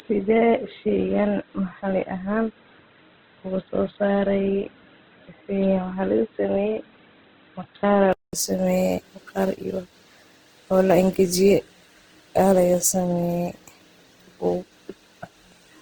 Sidee sheygan maxalli ahaan ugu soo saarey, sheygan waxa laga sameeye maqaara laga sameeye maqqar iyo oo la angajiye aa laga sameeye.